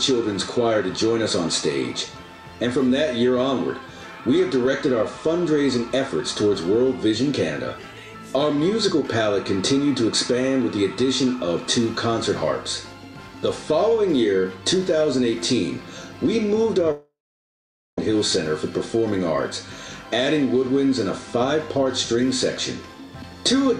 children's choir to join us on stage, and from that year onward, we have directed our fundraising efforts towards World Vision Canada. Our musical palette continued to expand with the addition of two concert harps. The following year, 2018, we moved our Hill Center for Performing Arts, adding woodwinds and a five part string section. Two